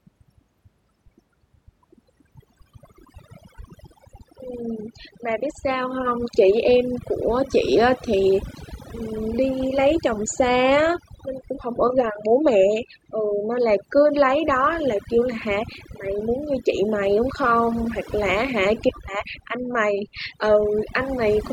Ừ, mà biết sao không chị em của chị á, thì ừ, đi lấy chồng xa á, nên cũng không ở gần bố mẹ ừ nên là cứ lấy đó là kêu là hả mày muốn như chị mày đúng không hoặc là hả kêu là anh mày ừ anh mày cũng